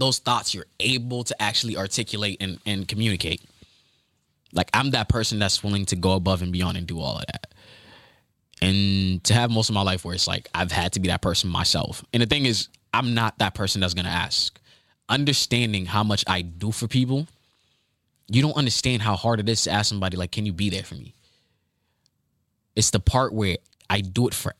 those thoughts you're able to actually articulate and, and communicate like i'm that person that's willing to go above and beyond and do all of that and to have most of my life where it's like i've had to be that person myself and the thing is i'm not that person that's gonna ask understanding how much i do for people you don't understand how hard it is to ask somebody like can you be there for me it's the part where i do it for